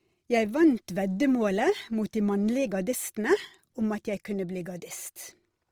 Jeg vant veddemålet mot de mannlige gardistene om at jeg kunne bli gardist.